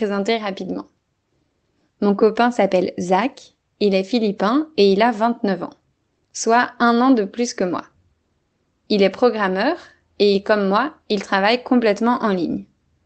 présenter rapidement. Mon copain s'appelle Zach, il est philippin et il a 29 ans, soit un an de plus que moi. Il est programmeur et comme moi, il travaille complètement en ligne.